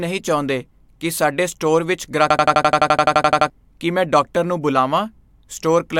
ਨਹੀਂ ਚਾਹੁੰਦੇ ਕੀ ਸਾਡੇ ਸਟੋਰ ਵਿੱਚ ਗ੍ਰਾਹਕਾਂ ਕੀ ਮੈਂ ਡਾਕਟਰ ਨੂੰ ਬੁਲਾਵਾਂ? ਸਟੋਰ